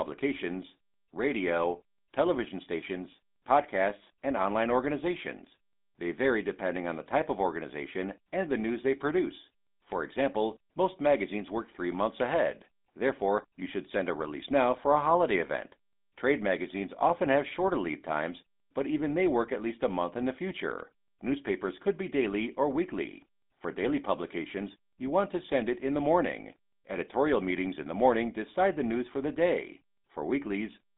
publications, radio, television stations, podcasts, and online organizations. They vary depending on the type of organization and the news they produce. For example, most magazines work three months ahead. Therefore, you should send a release now for a holiday event. Trade magazines often have shorter lead times, but even they work at least a month in the future. Newspapers could be daily or weekly. For daily publications, you want to send it in the morning. Editorial meetings in the morning decide the news for the day. For weeklies,